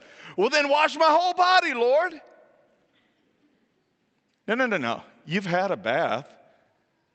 Well, then wash my whole body, Lord. No, no, no, no. You've had a bath,